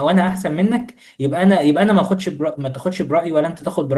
او انا احسن منك يبقى انا يبقى انا ما اخدش برأ... ما تاخدش برايي ولا انت تاخد برايي